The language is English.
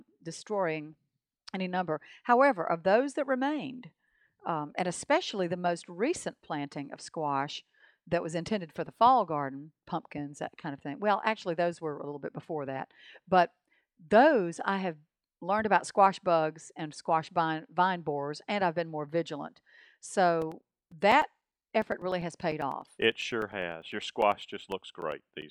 destroying any number. However, of those that remained, um, and especially the most recent planting of squash, that was intended for the fall garden, pumpkins, that kind of thing. Well, actually, those were a little bit before that, but those I have learned about squash bugs and squash vine, vine borers, and I've been more vigilant. So that effort really has paid off. It sure has. Your squash just looks great these